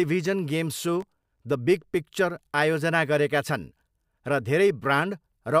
television game show, the big picture आयोजना गरेका छन् र धेरै ब्रान्ड र